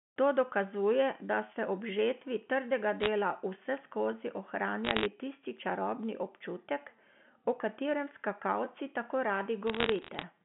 To dokazuje, da ste ob žetvi trdega dela vseskozi ohranjali tisti čarobni občutek, o katerem skakalci tako radi govorite.